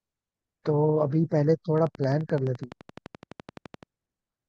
तो अभी पहले थोड़ा प्लान कर लेते हैं